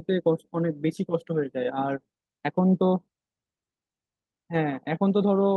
অনেক বেশি কষ্ট হয়ে যায় আর এখন তো হ্যাঁ এখন তো ধরো